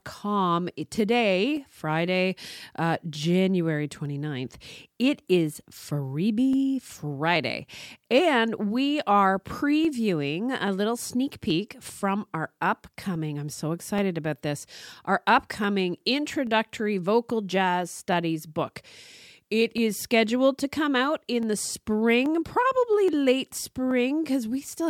today, Friday, uh, January 29th, it is Freebie Friday. And we are previewing a little sneak peek from our upcoming, I'm so excited about this, our upcoming introductory vocal jazz studies book book. It is scheduled to come out in the spring, probably late spring, because we still